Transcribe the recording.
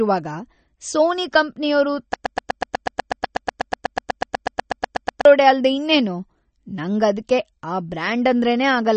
ಸಿಗ್ತಿರುವಾಗ Sony ಕಂಪ್ನಿಯೋರು ದರೋಡೆ ಅಲ್ದೇ ಇನ್ನೇನು, ನಂಗ್‌ ಅದ್ಕೆ ಆ ಬ್ರಾಂಡಂದ್ರೇನೇ ಆಗಲ್ಲ.